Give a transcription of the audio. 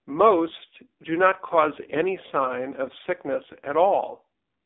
Most do not cause any sign of sickness at all.